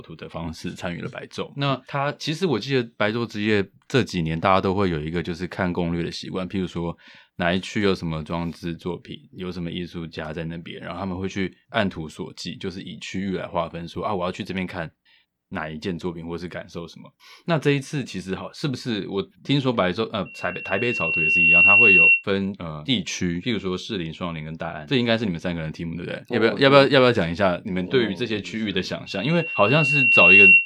图的方式参与了白昼。那他其实我记得白昼之夜这几年大家都会有一个就是看攻略的习惯，譬如说哪一区有什么装置作品，有什么艺术家在那边，然后他们会去按图索骥，就是以区域来划分，说啊我要去这边看。哪一件作品，或是感受什么？那这一次其实好，是不是？我听说白州呃，台北台北草图也是一样，它会有分呃地区，譬如说士林、双林跟大安，这应该是你们三个人的题目，对不对？要不要要不要要不要讲一下你们对于这些区域的想象？因为好像是找一个